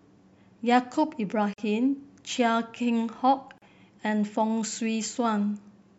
Yaacob Lbrahim Chia Keng Hock and Fong Swee Suan